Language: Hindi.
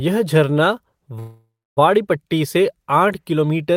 यह झरना वाडिपट्टी से आठ किलोमीटर